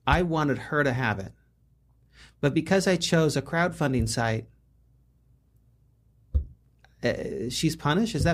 I wanted her to have it. But because I chose a crowdfunding site, uh, she's punished? Is that